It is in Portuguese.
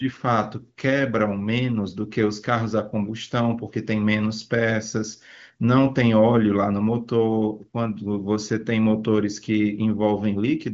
de fato quebram menos do que os carros a combustão, porque tem menos peças, não tem óleo lá no motor. Quando você tem motores que envolvem líquidos,